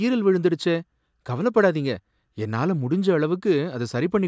கீறல் விழுந்துடுச்சே! கவலைப்படாதீங்க, என்னால முடிஞ்ச அளவுக்கு அதை சரிபண்ணிக்